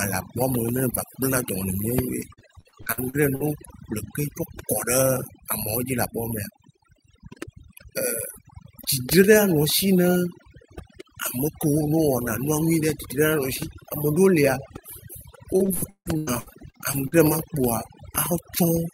le abɔme ye eva gblena abɔme na mi ye nyi be, angrais yi ne o ƒle keŋ tsɔ kɔɖe amawo ɖzi le abɔmea, ee, dzidzi ɖe a nɔ esi ne, amekewo wɔna nua nyuiɖea dzidzi ɖe a nɔ esi. Ameɖeo lea, o va yi kuna angrais ma kpoa, a kɔ tsɔ̃